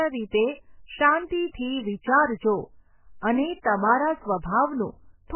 રીતે, શાંતિથી વિચારજો, અને તમારા સ્વભાવનું